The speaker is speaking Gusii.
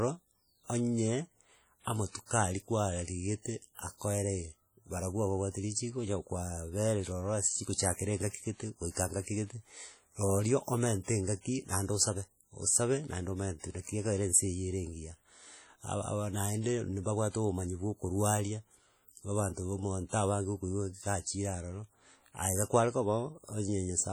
onye amatuko aria kwarigete akoereire barabwo aba babwate richiko onye kwaberire ororo ase chikochakera engaki gete goika ngaki gete, rorio omente engaki naende osabe osabe naende omentwe naki gekogera ense eywo ere engiya. Aba aba naende ni mbabwate obomanyi bwa okorwaria, abanto bo omonto abagokoigwa ekikachire aroro, aiga kware koba oo onye nyasaye